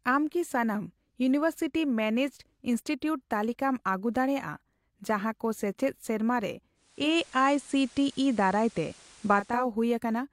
ᱟᱢ ᱠᱤ ᱥᱟᱱᱟᱢ ᱤᱭᱩᱱᱤᱣᱮᱨᱥᱤᱴᱤ ᱢᱮᱱᱮᱡᱰ ᱤᱱᱥᱴᱤᱴᱤᱭᱩᱴ ᱛᱟᱞᱤᱠᱟᱢ ᱟᱹᱜᱩ ᱫᱟᱲᱮᱭᱟᱜᱼᱟ ᱡᱟᱦᱟᱸᱠᱚ ᱥᱮᱪᱮᱫ ᱥᱮᱨᱢᱟᱨᱮ A I C T E ᱫᱟᱨᱟᱭᱛᱮ ᱵᱟᱛᱟᱣ ᱦᱩᱭ ᱟᱠᱟᱱᱟ